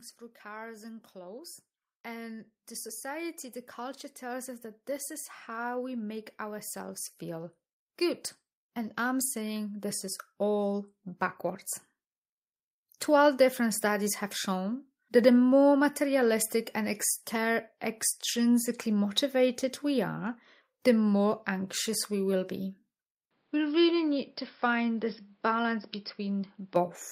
through cars and clothes. And the society, the culture tells us that this is how we make ourselves feel good. And I'm saying this is all backwards. 12 different studies have shown that the more materialistic and exter- extrinsically motivated we are, the more anxious we will be. We really need to find this balance between both